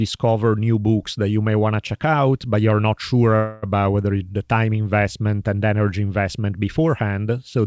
discover new books that you may want to check out, but you're not sure about whether the time investment and energy investment beforehand. So